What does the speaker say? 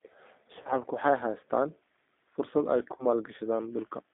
Shacabku waxay haystaan ??fursad ay ku maalgashadaan dhulka.